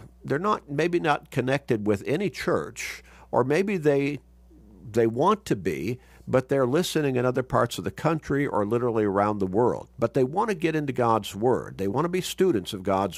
they're not maybe not connected with any church or maybe they they want to be but they're listening in other parts of the country or literally around the world. But they want to get into God's Word. They want to be students of God's